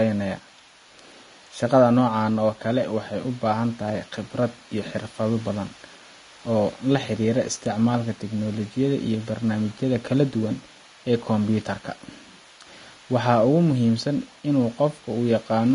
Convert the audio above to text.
shaqeynaya. Shaqada noocan oo kale ah waxay u baahan tahay khibrad iyo xirfado badan oo la xiriira isticmaalka tiknoolajiyada iyo barnaamijyada kala duwan ee kombiyuutarka. Waxa ugu muhiimsan waa in qofka uu yaqaan